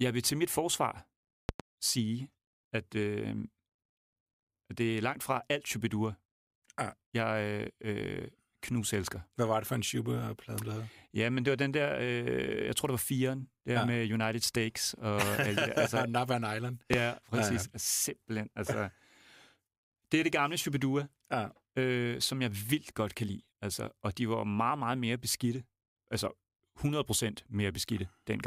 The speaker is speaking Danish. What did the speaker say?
jeg vil til mit forsvar sige, at, øh, at det er langt fra alt Chubidur, ja. jeg øh, øh knuselsker. Hvad var det for en Chubidur-plade, du havde? Ja, men det var den der, øh, jeg tror det var firen, der ja. med United Stakes og... altså, Navan Island. Ja, præcis. Ja, ja. Simpelthen, altså... Det er det gamle Shubidua, ja. øh, som jeg vildt godt kan lide. Altså, og de var meget, meget mere beskidte. Altså 100% mere beskidte dengang,